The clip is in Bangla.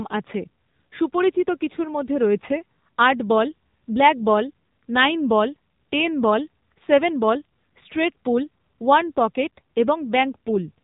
আছে; সুপরিচিত কিছুর মধ্যে রয়েছে আট ball, blackball, nine ball, ten ball, seven ball, straight pool, one pocket এবং ব্যাঙ্ক পুল।